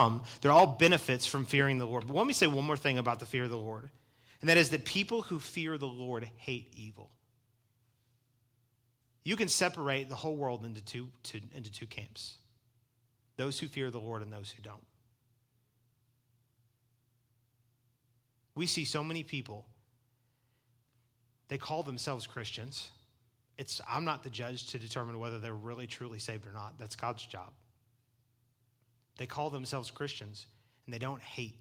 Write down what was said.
come. They're all benefits from fearing the Lord. But let me say one more thing about the fear of the Lord, and that is that people who fear the Lord hate evil. You can separate the whole world into two, two into two camps those who fear the Lord and those who don't. We see so many people they call themselves Christians. It's, I'm not the judge to determine whether they're really truly saved or not. That's God's job. They call themselves Christians and they don't hate